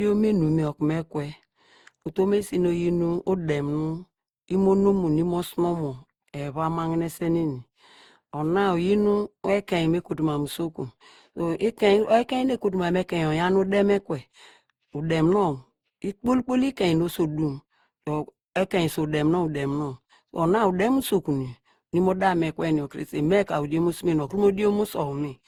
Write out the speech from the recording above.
diom mu enu me okunu mi kwe, utom esi nu oyin udim nu imo onumo nu imo osunomo eva magnese nu eni ona oyin nu ekein nu me kotu mam mu usokun so ekein, ekein nu ekotu mam mu ekein oyan usom ekwe, udem nonw ikpol ikpol ekein nu oso odum dor ekein su udem nonw udem udem nonw, ona udem usokun yor, nu imo da me ekue yor krese me ka odiomo suven. Okuru mo diom mu usow me,